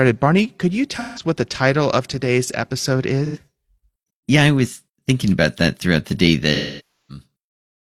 started, Barney, could you tell what the title of today's episode is? Yeah, I was thinking about that throughout the day that